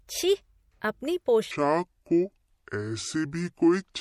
छी! अपनी पोशाक को ऐसे भी कोई